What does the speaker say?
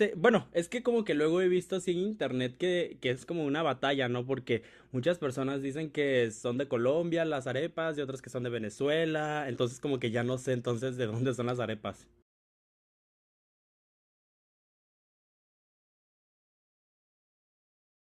se, bueno, es que como que luego he visto así en internet que, que es como una batalla, ¿no? Porque muchas personas dicen que son de Colombia las arepas y otras que son de Venezuela, entonces como que ya no sé entonces de dónde son las arepas.